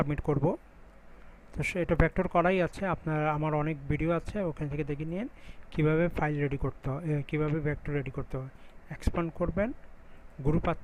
submit করব তো সে এটা ভেক্টর করাই আছে আপনার আমার অনেক ভিডিও আছে ওখান থেকে দেখে নিন কিভাবে ফাইল রেডি করতে হয় কীভাবে ভেক্টর রেডি করতে হয় এক্সপ্যান্ড করবেন গ্রুপ